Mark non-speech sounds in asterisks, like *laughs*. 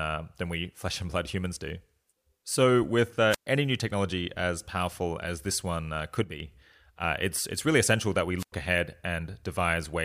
uh, than we *laughs* flesh and blood humans do. So, with uh, any new technology as powerful as this one could be, it's, it's really essential that we look ahead and devise ways